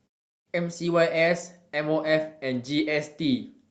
MCYS MOF and GST